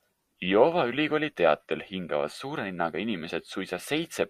Iowa ülikooli teatel hingavad suure ninaga inimesed suisa seitse